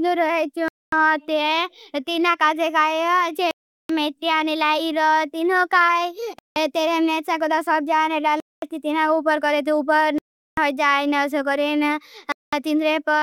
रहे चू। ते तीना काजे काई चे। मेट्रियाने लाईर तीनो काई। तेरे नेचा कोड़ा सब्जाने डाले ती तीना उपर करे ती उपर ने है। जाईने असो करेण तीन थेला